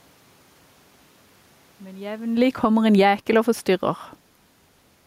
Men jevnlig kommer en jækel og forstyrrer.